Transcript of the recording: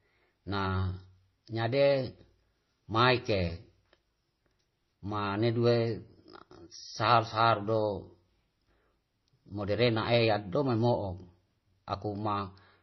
Na nyade maike ma ne due saharu saharu do moderena eya do momo'o akuma